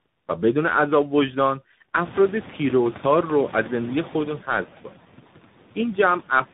و بدون عذاب وجدان افراد تیره و تار رو از زندگی خودتون حذف کنید. این جمع افرادی